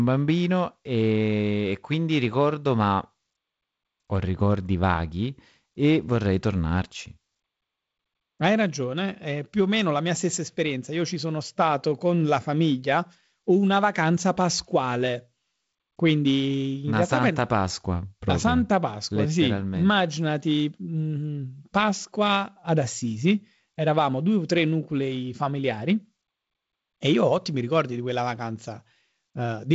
bambino e, e quindi ricordo, ma ho ricordi vaghi e vorrei tornarci. Hai ragione, è più o meno la mia stessa esperienza. Io ci sono stato con la famiglia una vacanza pasquale. Quindi una Santa Pasqua. Proprio, la Santa Pasqua, sì. Immaginati mh, mm, Pasqua ad Assisi. Eravamo due o tre nuclei familiari e io ho ottimi ricordi di quella vacanza. Uh, del